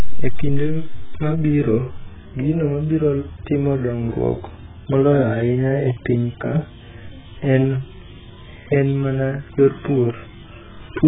Ekinde mabiro, gino mabiro timo dongruok moloyo ahinya e piny ka en en mana yor pur. Pur